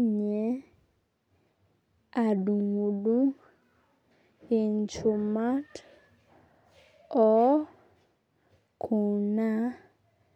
ninye adung'dung inchumat okuna